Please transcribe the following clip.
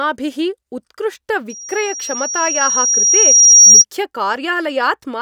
अस्माभिः उत्कृष्टविक्रयक्षमतायाः कृते मुख्यकार्यालयात्